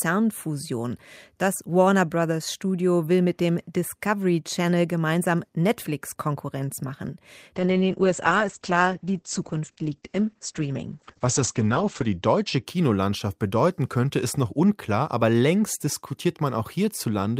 Konzernfusion. Das Warner Brothers Studio will mit dem Discovery Channel gemeinsam Netflix Konkurrenz machen. Denn in den USA ist klar, die Zukunft liegt im Streaming. Was das genau für die deutsche Kinolandschaft bedeuten könnte, ist noch unklar, aber längst diskutiert man auch hierzulande